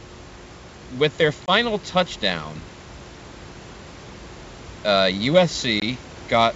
with their final touchdown, uh, USC got